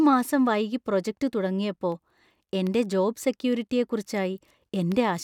മാസം വൈകി പ്രോജക്ട് തുടങ്ങിയപ്പോ , എന്‍റെ ജോബ് സെക്യൂരിറ്റിയെക്കുറിച്ചായി എന്‍റെ